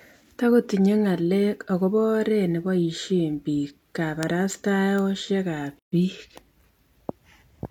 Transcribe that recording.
Tagotinye ngalek akobo oret nebaishe bik kabarastaoshek ap bik